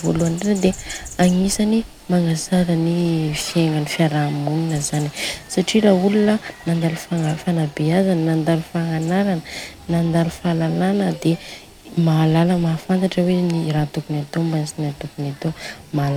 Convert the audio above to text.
voaloany indrindra de agnisany magnatsara ny fiegnana fiarahamonina zany, satria ra olona nandalo fagnabehazana, nandalo fagnanara, nandalo fahalalana de mahalala, mahafantatra hoe ino ra tokony atô ambany tsy tokony atô, mahalala